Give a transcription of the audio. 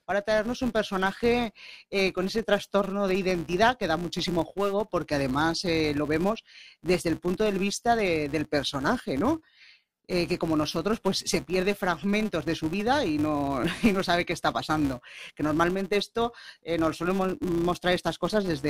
para traernos un personaje eh, con ese trastorno de identidad que da muchísimo juego, porque además eh, lo vemos desde el punto de vista del personaje, ¿no? Eh, que como nosotros, pues se pierde fragmentos de su vida y no, no sabe qué está pasando. Que normalmente esto eh, nos solemos mostrar estas cosas